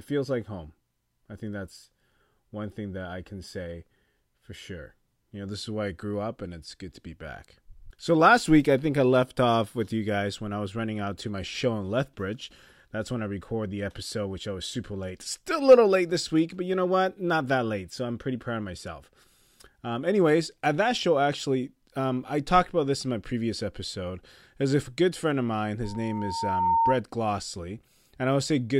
feels like home. I think that's one thing that I can say for sure. You know, this is why I grew up and it's good to be back. So last week, I think I left off with you guys when I was running out to my show in Lethbridge. That's when I record the episode, which I was super late. Still a little late this week, but you know what? Not that late. So I'm pretty proud of myself. Um, anyways, at that show, actually, um, I talked about this in my previous episode. As a good friend of mine, his name is um, Brett Glossley. And I would say good